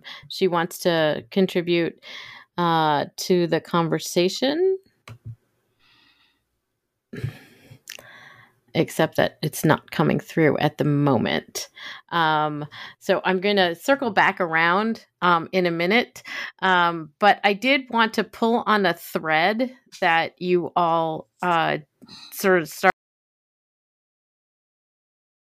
she wants to contribute uh, to the conversation. Except that it's not coming through at the moment. Um, so I'm going to circle back around um, in a minute. Um, but I did want to pull on a thread that you all uh, sort of started